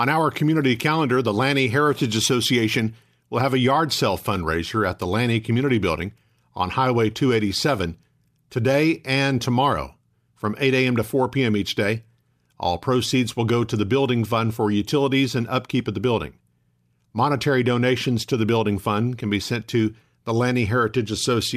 On our community calendar, the Lanty Heritage Association will have a yard sale fundraiser at the Lanty Community Building on Highway 287 today and tomorrow from 8 a.m. to 4 p.m. each day. All proceeds will go to the Building Fund for utilities and upkeep of the building. Monetary donations to the Building Fund can be sent to the Lanty Heritage Association,